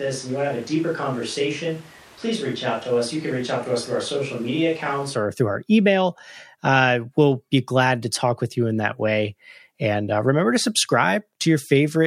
this and you want to have a deeper conversation, please reach out to us. You can reach out to us through our social media accounts or through our email. Uh, we'll be glad to talk with you in that way. And uh, remember to subscribe to your favorite